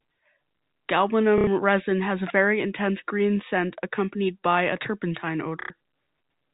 Galbanum resin has a very intense green scent accompanied by a turpentine odor.